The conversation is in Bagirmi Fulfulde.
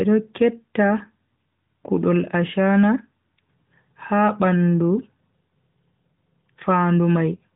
do ketta kudol ashana ha bandu fandu mai